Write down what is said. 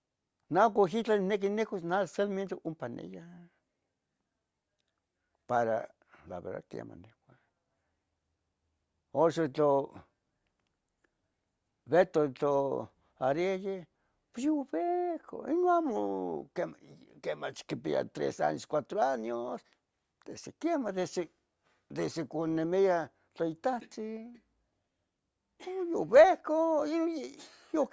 Nah gu itlah nihqui nicuas umpa nias, la verda queman nicua. Oxo tlo, Beto tlo Areye pos yeh oveh inon quemach, quemach quipia tres años cuatro años desde quieman, desde que uniamia itahtzin. Cu